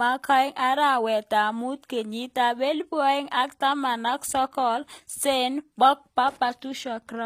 agenge arawet ab mut kenyit ab elipu aeng ak taman ak sokol, Sane, Pogba, Batistuta,